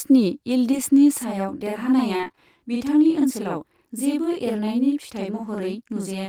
इलदिजनि सायाव देरहानाया बिथांनि ओनसोलाव जेबो एरनायनि फिथाय महरै नुजायाखैमोन।